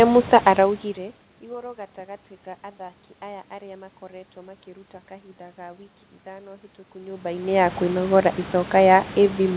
musa araugire ...igũrũ gatagatĩ ga athaki aya arĩa makorwtwo makĩruta kahinda ga wiki ithano hĩtũku nyũmba-inĩ ya kwĩnogorq icoka ya av